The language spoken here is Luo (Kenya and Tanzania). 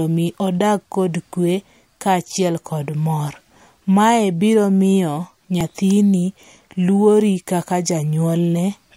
mi odag kod kwe kaachiel kod mor. Mae biro miyo nyathini luori kaka janyuolne